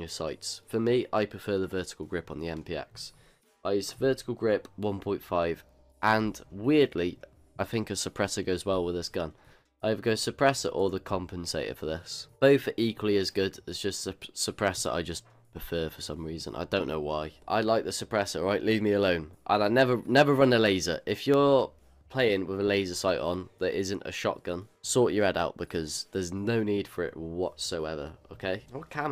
your sights. For me, I prefer the vertical grip on the MPX. I use vertical grip 1.5 and weirdly, I think a suppressor goes well with this gun. I either go suppressor or the compensator for this. Both are equally as good, it's just a suppressor I just for some reason. I don't know why. I like the suppressor, right? Leave me alone. And I never never run a laser. If you're playing with a laser sight on that isn't a shotgun, sort your head out because there's no need for it whatsoever, okay? What camos